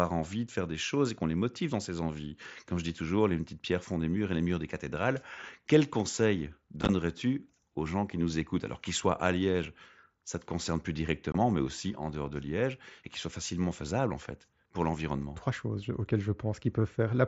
envie de faire des choses et qu'on les motive dans ces envies. Comme je dis toujours, les petites pierres font des murs et les murs des cathédrales. Quels conseil donnerais-tu aux gens qui nous écoutent, alors qu'ils soient à Liège, ça te concerne plus directement, mais aussi en dehors de Liège, et qu'ils soient facilement faisables en fait pour l'environnement Trois choses auxquelles je pense qu'ils peuvent faire. La